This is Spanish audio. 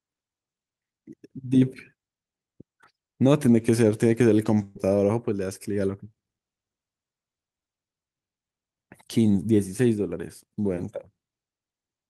Deep. No, tiene que ser, tiene que ser el computador. Ojo, pues le das clic a lo que... 15, 16 dólares. Bueno.